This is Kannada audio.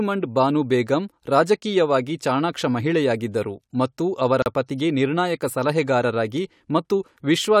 ಅರ್ಜುಮಂಡ್ ಬಾನು ಬೇಗಂ ರಾಜಕೀಯವಾಗಿ ಚಾಣಾಕ್ಷ ಮಹಿಳೆಯಾಗಿದ್ದರು ಮತ್ತು ಅವರ ಪತಿಗೆ ನಿರ್ಣಾಯಕ ಸಲಹೆಗಾರರಾಗಿ ಮತ್ತು